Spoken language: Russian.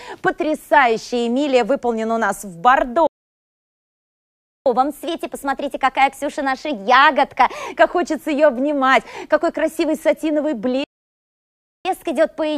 Потрясающая Эмилия выполнена у нас в бордовом цвете. Посмотрите, какая Ксюша наша ягодка, как хочется ее обнимать, какой красивый сатиновый блеск идет по ее